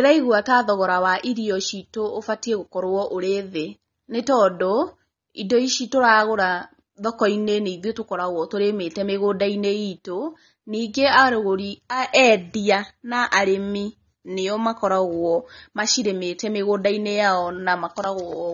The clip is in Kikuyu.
Ndĩraigua ta thogora wa irio ciitũ ũbatiĩ gũkorwo ũrĩ thĩ. Nĩ tondũ, indo ici tũragũra thoko-inĩ nĩ ithuĩ tũkoragwo tũrĩmĩte mĩgũnda-inĩ itũ. Ningĩ agũri eendia na arĩmi, nĩo makoragwo macirĩmĩte mĩgũnda-inĩ yao na makoragwo o